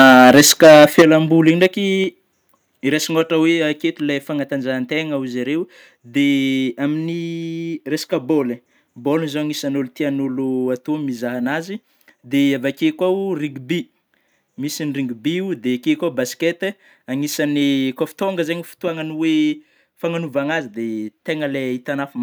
Resaka filam-boly io ndraiky, i raisin'ny ohatra we aketo le fanatanjahantegna ozy areo, de amin'ny resaka bôly, bôly zao anisany ôlo, tian'ôlô atao ny mizaha agnazy, dia avy akeo koa ringby, misy ny ringby oh ,dia akeo koa basket, anisany koa fô tonga zany fotôgnany, oe fagnaovana azy de tena itanao, fa